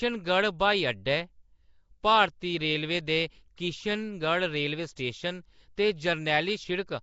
किशनगढ़ ब्हाई अड्डे, भारती रेलवे दे किशनगढ़ रेलवे स्टेशन ते जरनैली शिड़क